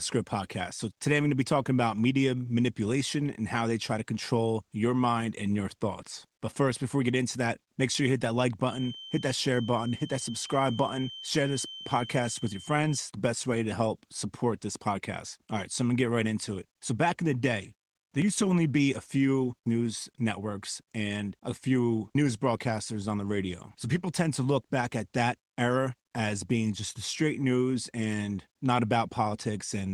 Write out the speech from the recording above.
Script podcast. So, today I'm going to be talking about media manipulation and how they try to control your mind and your thoughts. But first, before we get into that, make sure you hit that like button, hit that share button, hit that subscribe button, share this podcast with your friends. The best way to help support this podcast. All right, so I'm going to get right into it. So, back in the day, there used to only be a few news networks and a few news broadcasters on the radio. So, people tend to look back at that era as being just the straight news and not about politics. And